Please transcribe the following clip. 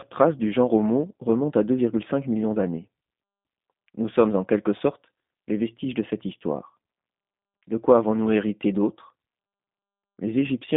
traces du genre Homo remontent à 2,5 millions d'années. Nous sommes en quelque sorte les vestiges de cette histoire. De quoi avons-nous hérité d'autres Les Égyptiens